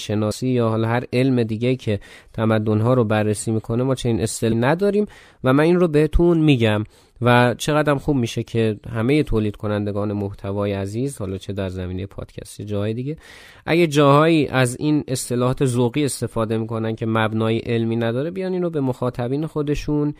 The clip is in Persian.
شناسی یا حالا هر علم دیگه که تمدنها رو بررسی میکنه ما چنین اصطلاحی نداریم و من این رو بهتون میگم و چقدرم خوب میشه که همه تولید کنندگان محتوای عزیز حالا چه در زمینه پادکست جاهای دیگه اگه جاهایی از این اصطلاحات ذوقی استفاده میکنن که مبنای علمی نداره بیان به مخاطبین خودشون